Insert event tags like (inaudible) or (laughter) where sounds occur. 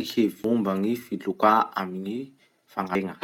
hevitrao momba gny filokà amin'ny fagnatanjahategna? (noise)